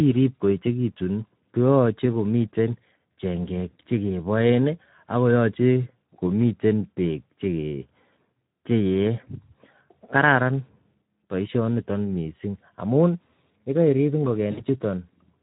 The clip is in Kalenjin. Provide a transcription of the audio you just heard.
sirib koyechekitun koyoche komiten Chengek chekeboen nii akomiten beek che yee. Kararan boishoniton missing amun yekoiribi ingokenik chuton